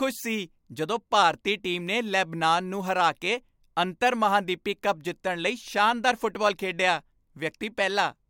ਖੁਸ਼ ਸੀ ਜਦੋਂ ਭਾਰਤੀ ਟੀਮ ਨੇ ਲੇਬਨਾਨ ਨੂੰ ਹਰਾ ਕੇ ਅੰਤਰਮਹਾਂਦੀਪੀ ਕੱਪ ਜਿੱਤਣ ਲਈ ਸ਼ਾਨਦਾਰ ਫੁੱਟਬਾਲ ਖੇਡਿਆ ਵਿਅਕਤੀ ਪਹਿਲਾ